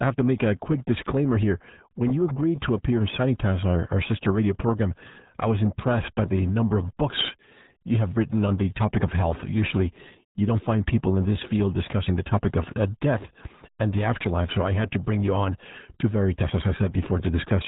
I have to make a quick disclaimer here. When you agreed to appear in Sanitas, our, our sister radio program, I was impressed by the number of books you have written on the topic of health. Usually, you don't find people in this field discussing the topic of uh, death and the afterlife. So I had to bring you on to Veritas, as I said before, to discuss